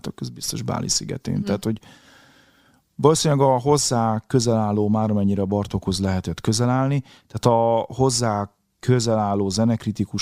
akkor biztos Báli szigetén. Hm. Tehát, hogy valószínűleg a hozzá közel álló már mennyire Bartokhoz lehetett közel állni, tehát a hozzá közel álló zenekritikusok,